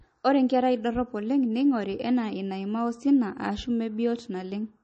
ore nkera dorropu oleng neing'ore enaa inaaima osina aashu meebiot naleng